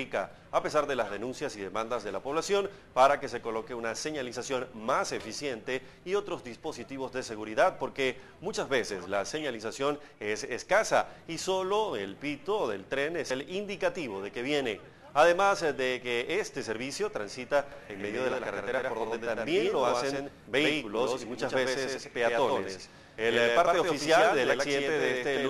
Rica, a pesar de las denuncias y demandas de la población para que se coloque una señalización más eficiente y otros dispositivos de seguridad, porque muchas veces la señalización es escasa y solo el pito del tren es el indicativo de que viene además eh, de que este servicio transita en medio de las carreteras por donde también lo hacen vehículos y muchas veces peatones. El eh, parte oficial del accidente de este